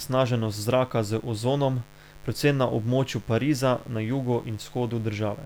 onesnaženost zraka z ozonom, predvsem na območju Pariza, na jugu in vzhodu države.